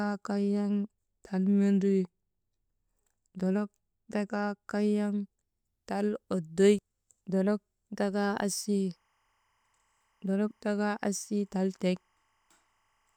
kayaŋ tal mendrii, dolok dakaa kayaŋ tal oddoy, dolok dakaa asii, dolok dakaa asii tal tek,